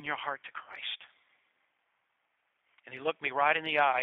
your heart to Christ. And he looked me right in the eye